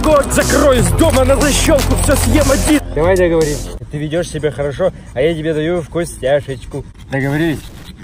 догонишь. Закрою с дома на защелку, все съем один. Давай договоримся. Ты ведешь себя хорошо, а я тебе даю вкусняшечку. Договорились?